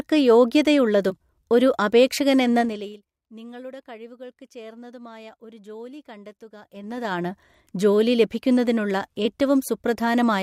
യോഗ്യതയുള്ളതും ഒരു അപേക്ഷകനെന്ന നിലയിൽ നിങ്ങളുടെ കഴിവുകൾക്ക് ചേർന്നതുമായ ഒരു ജോലി കണ്ടെത്തുക എന്നതാണ് ജോലി ലഭിക്കുന്നതിനുള്ള ഏറ്റവും സുപ്രധാനമായ